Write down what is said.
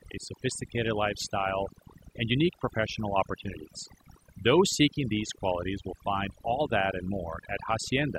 a sophisticated lifestyle, and unique professional opportunities. Those seeking these qualities will find all that and more at Hacienda,